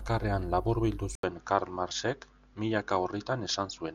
bakarrean laburbildu zuen Karl Marxek milaka orritan esan zuena.